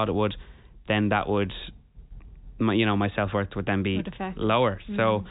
it would, then that would, my, you know, my self worth would then be would lower. Mm. So,